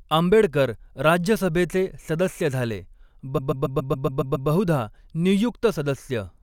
आंबेडकर राज्यसभेचे सदस्य झाले, बहुधा नियुक्त सदस्य.